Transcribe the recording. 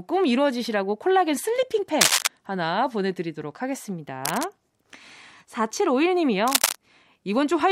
꿈 이루어지시라고 콜라겐 슬리핑 팩 하나 보내드리도록 하겠습니다. 4751님이요. 이번 주